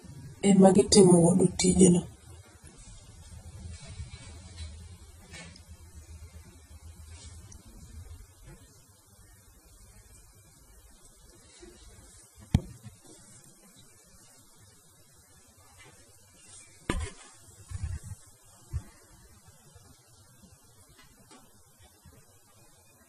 emagitimo godo tijeni.